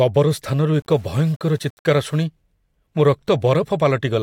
କବରସ୍ଥାନରୁ ଏକ ଭୟଙ୍କର ଚିତ୍କାର ଶୁଣି ମୋ ରକ୍ତ ବରଫ ପାଲଟିଗଲା।